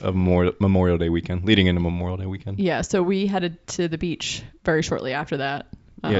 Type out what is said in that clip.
of Memorial, Memorial Day weekend, leading into Memorial Day weekend. Yeah, so we headed to the beach very shortly after that. Um, yeah,